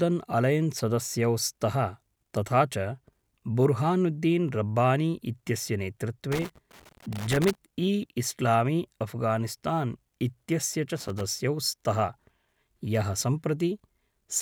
alliance सदस्यौ स्तः तथा च बुर्हानुद्दीन् रब्बानी इत्यस्य नेतृत्वे जमित् ई इस्लामी अफ्गानिस्तान् इत्यस्य च सदस्यौ स्तः, यः सम्प्रति